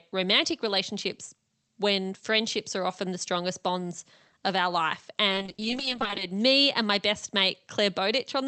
romantic relationships when friendships are often the strongest bonds of our life. And Yumi invited me and my best mate, Clare Bowditch, on